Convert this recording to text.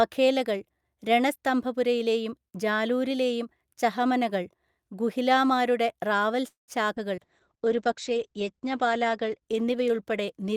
വഘേലകൾ, രണസ്തംഭപുരയിലെയും ജാലൂരിലെയും ചഹമനകൾ, ഗുഹിലാമാരുടെ റാവൽ ശാഖകൾ, ഒരുപക്ഷേ യജ്ഞപാലാകൾ എന്നിവയുൾപ്പെടെ